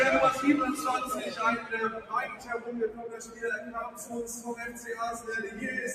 Nummer 27, eine weite Runde der Spieler kam zu uns vom FC Arsenal. Hier ist